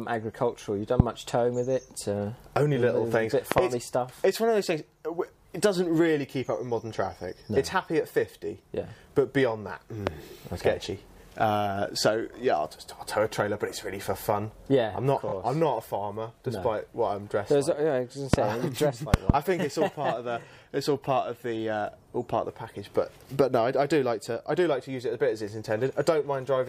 agricultural. You've done much towing with it. Uh, Only little a, things. bit farmy it's, stuff. It's one of those things. It doesn't really keep up with modern traffic. No. It's happy at 50. Yeah. But beyond that, mm, okay. sketchy. Uh, so yeah, I'll just I'll tow a trailer, but it's really for fun. Yeah, I'm not. I'm not a farmer, despite no. what I'm dressed. like. Yeah, I was gonna say, um, dressed like one. I think it's all part of the. It's all part of the. Uh, all part of the package. But but no, I, I, do like to. I do like to use it a bit as it's intended. I don't mind driving